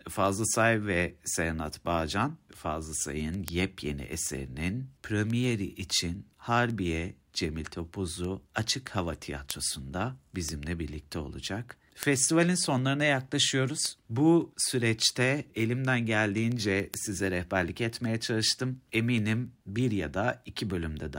Fazlı Say ve Serenat Bağcan, Fazlı Say'ın yepyeni eserinin premieri için Harbiye Cemil Topuzlu Açık Hava Tiyatrosu'nda bizimle birlikte olacak. Festivalin sonlarına yaklaşıyoruz. Bu süreçte elimden geldiğince size rehberlik etmeye çalıştım. Eminim bir ya da iki bölümde